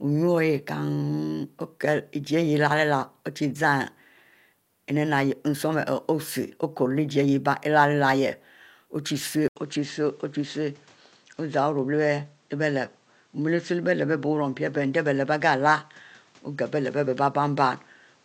kienn okile ijie heih keh lela okori hieh ori chie zam osum osuie okori ijie ari ihieh leh-leh ochie sule ochie suie ozan orup leh bie lep omiel osuie leh bie lep vui endieh bie lep bie ghieh lar ogpe bie lep ibie bebann